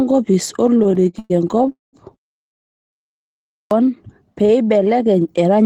enkopis o lorik enkop kwon peibelekenye